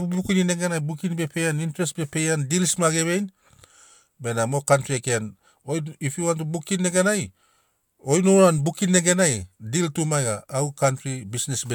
bukinini neganai intrest be peiani dils ge veini benamo mo kantri e kirani goi if you want to bukin neganai goi o urani bukin neganai dil tu maiga au gegu kantri bisnes